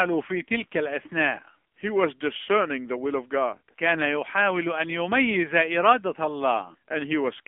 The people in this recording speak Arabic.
في تلك الأثناء؟ he was discerning the will of God. كان يحاول أن يميز إرادة الله. And he was